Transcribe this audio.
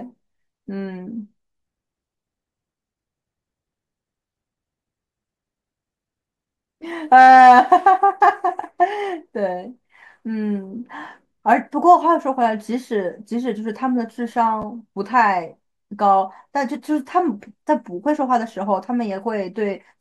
嗯。呃，对，嗯，而不过话又说回来，即使即使就是他们的智商不太高，但就就是他们不在不会说话的时候，他们也会对